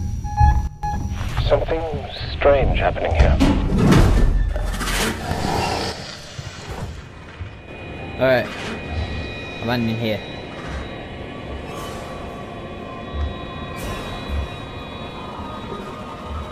Something strange happening here. Alright. I'm landing here.